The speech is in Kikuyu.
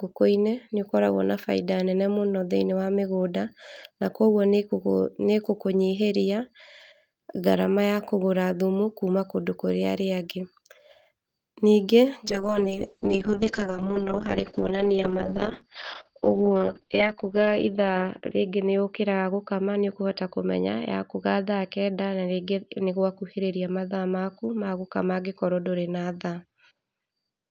ngũkũ-inĩ nĩ ũkoragwo na bainda nene mũno thĩiniĩ wa mĩgũnda, na kogwo nĩ ĩgũkũnyihiria ngarama ya kũgũra thumu kuma kũndũ kũrĩa kũrĩ arĩa angĩ. Ningĩ njogoo nĩ ĩhũthĩkaga mũno harĩ kuonania mathaa, ũguo yakũga rĩngĩ nĩ ũkĩraga gũkama, nĩ ũkũhota kũmenya yakũga thaa kenda na rĩngĩ nĩgwakuhĩrĩria mathaa maku magũkama angĩkorwo ndũrĩ na thaa.